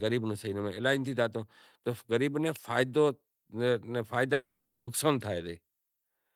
غریباں نو صحیح علاج تھاتو نتھی۔